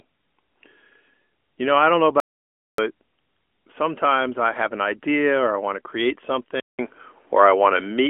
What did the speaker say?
You know, I don't know about but sometimes I have an idea or I want to create something or I want to meet